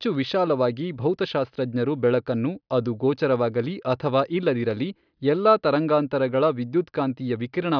ವಿಶಾಲವಾಗಿ, ಭೌತಶಾಸ್ತ್ರಜ್ಞರು ಬೆಳಕನ್ನು, ಅದು ಗೋಚರವಾಗಲಿ ಅಥವಾ ಇಲ್ಲದಿರಲಿ, ಎಲ್ಲಾ ತರಂಗಾಂತರಗಳ ವಿದ್ಯುತ್ಕಾಂತೀಯ